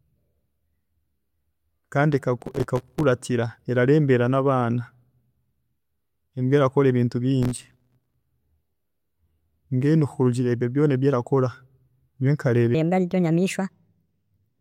kandi eka- ekakukuratira, embwa erereembeera n'abaana, embwa erakora ebintu bingi. Mbwenu kurugiirira ebyo byoona ebi erakora, nyowe nkareeba embwa eri enyamiishwa